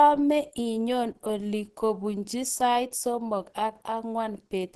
asome inyo olie kobunji sait somok ak ang'wan beet